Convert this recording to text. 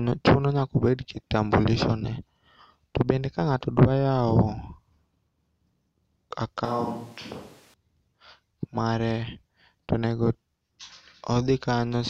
chuno nyakobedgi kitambulishone, To bende ka ng'ato dwayao akaont mare tonego odhi kanyo